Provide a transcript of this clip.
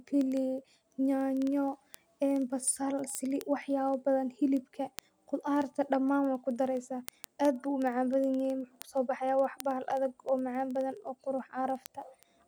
bilibili, nyanyo, basal wax yaabo badan, hilibka, qudaarta damaan waad kudareysa, aad buu umacaan badan yahay muxuu kusoo baxaaya bahal adag oo macan badan oo carfaaya